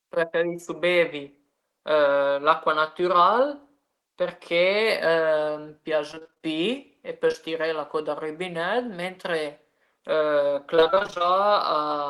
Preferisu bevi l'acua natüral perché a m'pias d'pi e pös tirela co dal rübinèt, mentre chëla gazà a